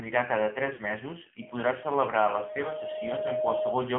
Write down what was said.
reunirà cada tres mesos i podrà celebrar les seves sessions en qualsevol